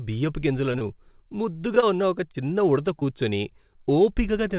బియ్యపు గింజలను ముద్దుగా ఉన్న ఒక చిన్న ఉడుత కూర్చుని, ఓపికగా